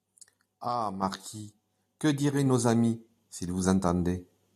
Ah ! marquis, que diraient nos amis, s'ils vous entendaient ?